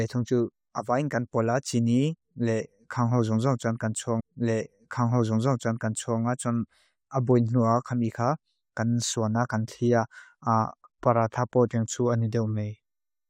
ve thong tsu.